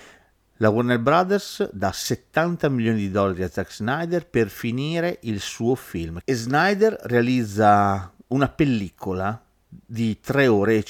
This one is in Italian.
La Warner Brothers dà 70 milioni di dollari a Zack Snyder per finire il suo film e Snyder realizza una pellicola di 3 ore e